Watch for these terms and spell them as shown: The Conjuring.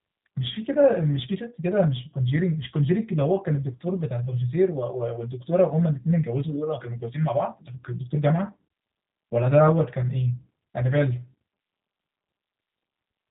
مش في كده مش في ست كده مش في كونجيرينج مش كونجيرينج اللي هو كان الدكتور بتاع البروفيسير و- و- والدكتوره وهما الاثنين اتجوزوا دول كانوا متجوزين مع بعض ده كان دكتور جامعه ولا ده دوت كان ايه انابيل